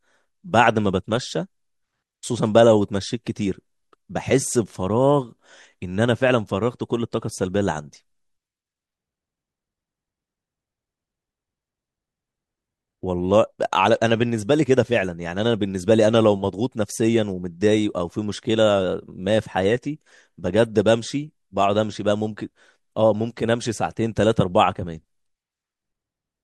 بعد ما بتمشى خصوصا بقى لو اتمشيت كتير بحس بفراغ ان انا فعلا فرغت كل الطاقه السلبيه اللي عندي والله على انا بالنسبه لي كده فعلا يعني انا بالنسبه لي انا لو مضغوط نفسيا ومتضايق او في مشكله ما في حياتي بجد بمشي بقعد امشي بقى ممكن اه ممكن امشي ساعتين ثلاثه اربعه كمان